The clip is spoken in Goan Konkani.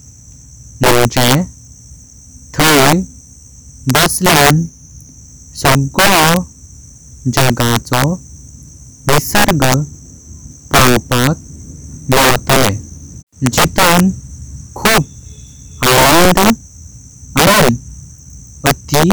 मञ्जे थय बस्ल्यां सगला जगाचो। निसर्ग पोवपाक मेव्तलें जितून खूप आनंद आणि अती